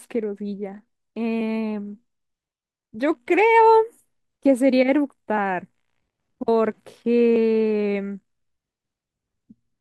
asquerosilla. Em, yo creo que sería eructar, porque